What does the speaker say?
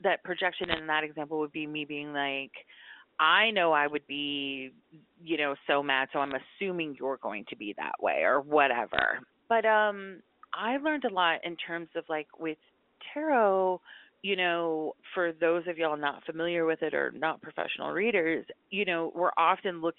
that projection in that example would be me being like, I know I would be, you know, so mad. So I'm assuming you're going to be that way or whatever. But um, I learned a lot in terms of like with tarot, you know, for those of y'all not familiar with it or not professional readers, you know, we're often looking